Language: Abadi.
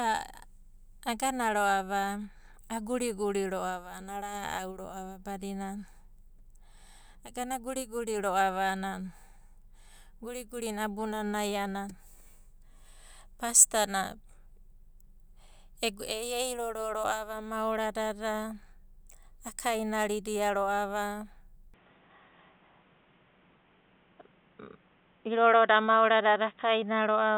ra agana ro'ava a guriguri ro'ava a'ana ara'au ro'ava badina agana a guriguri ro'ava a'ana gurigurina abunanai a'ana pastor iroro kau na eiroro ro'ava moaradada akainarida ro'ava. Iroro da maoradada akaina